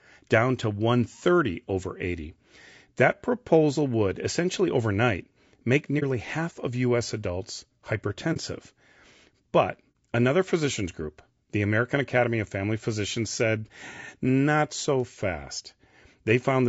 down to 130 over 80. That proposal would, essentially overnight, make nearly half of U.S. adults hypertensive. But another physicians group, the American Academy of Family Physicians, said, not so fast. They found the